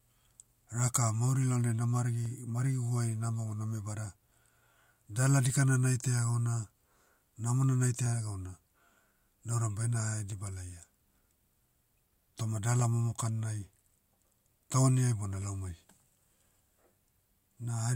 raka mauri lalonai na maragi, maragiguai nama bon name bada. Dala dikana naitaia gauna, namona naitaia gauna, nauram baina hahediba laia. Toma dala momokan nai, tauani ai bona laumai. Na